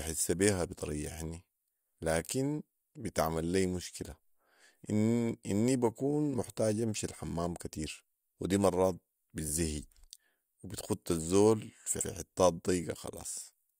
بحس بيها بتريحني لكن بتعمل لي مشكله، اني بكون محتاج امشي الحمام كتير ودي مرات بتزهج وبتخت الزول في حتات ضيقه خلاص